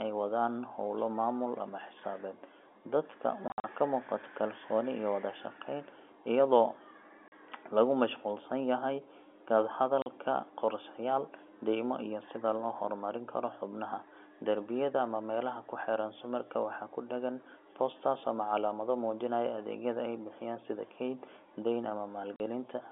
ay wadaan hawlo maamul ama xisaabeed. Dadka waxaa ka muuqata kalsooni iyo wada-shaqeyn, iyadoo lagu mashquulsan yahay ka hadalka qorshayaal, deymo, iyo sida loo horumarin karo xubnaha. Darbiyada ama meelaha ku xeeran sawirka waxaa ku dheggan posters ama calaamado muujinaya adeegyada ay bixiyaan sida kayd, deyn, ama maalgelinta